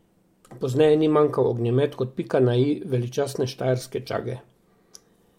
Pozneje ni manjkal ognjemet kot pika na i veličastne štajerske čage.